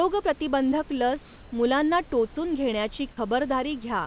रोगप्रतिबंधक लस मुलांना टोचून घेण्याची खबरदारी घ्या.